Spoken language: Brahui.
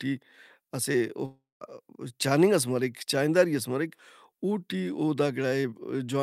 ئٹی اسہ چاننگ ئس مریک چائنداری ئس مریک۔ اوٹی او داگِڑا ئے